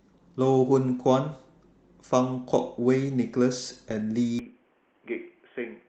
Loh Hoong Kwan Fang Kuo Wei Nicholas and Lee Gek Seng